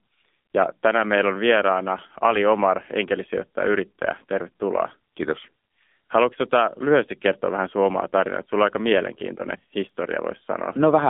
Ja tänään meillä on vieraana Ali Omar, enkelisijoittaja yrittäjä. Tervetuloa. Kiitos. Haluatko tota lyhyesti kertoa vähän sun omaa tarinaa? Sulla on aika mielenkiintoinen historia, voisi sanoa. No vähän,